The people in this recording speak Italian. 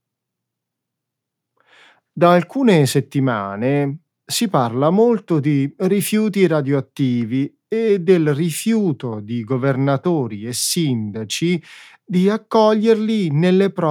Da alcune settimane si parla molto di rifiuti radioattivi e del rifiuto di governatori e sindaci di accoglierli nelle